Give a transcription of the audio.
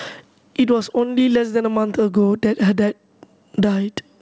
it was only less than a month ago that her dad died